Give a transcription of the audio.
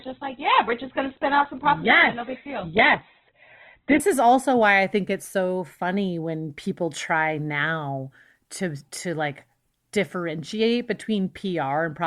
just like, yeah, we're just going to spin out some propaganda. Yes. No big deal. Yes. This is also why I think it's so funny when people try now to to like differentiate between PR and